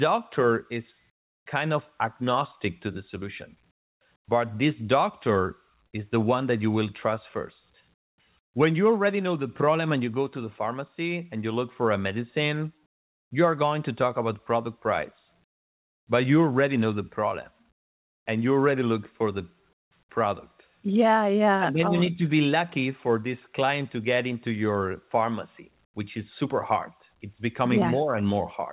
doctor is kind of agnostic to the solution, but this doctor is the one that you will trust first when you already know the problem and you go to the pharmacy and you look for a medicine, you are going to talk about product price, but you already know the problem and you already look for the product. Yeah, yeah. And then oh. you need to be lucky for this client to get into your pharmacy, which is super hard. It's becoming yeah. more and more hard.